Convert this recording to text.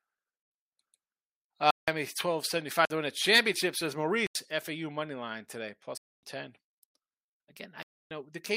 Uh, Miami 1275 to win a championship, says Maurice. FAU money line today, plus 110. Again, I know, the K